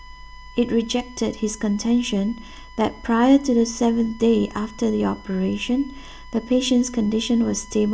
it rejected his contention that prior to the seven day after the operation the patient's condition was stable